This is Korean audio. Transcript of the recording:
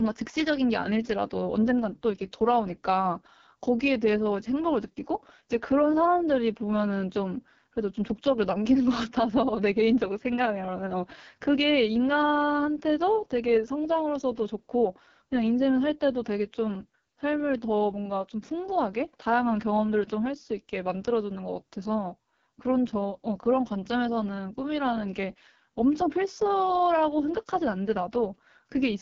뭔가 즉시적인 게 아닐지라도 언젠간 또 이렇게 돌아오니까 거기에 대해서 이제 행복을 느끼고 이제 그런 사람들이 보면은 좀 그래도 좀 족적을 남기는 것 같아서 내 개인적 생각으로는 어, 그게 인간한테도 되게 성장으로서도 좋고 그냥 인생을 살 때도 되게 좀 삶을 더 뭔가 좀 풍부하게 다양한 경험들을 좀 할 수 있게 만들어주는 것 같아서 그런 저, 어, 그런 관점에서는 꿈이라는 게 엄청 필수라고 생각하진 않는데 나도 그게